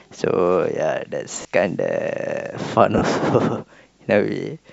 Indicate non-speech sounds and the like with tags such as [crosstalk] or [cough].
so ya that's kinda fun also [laughs] then we